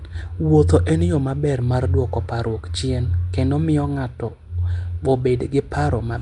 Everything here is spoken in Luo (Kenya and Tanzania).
Wuoth en yo maber mar duoko parruok chien kendo miyo ng'ato obed gi paro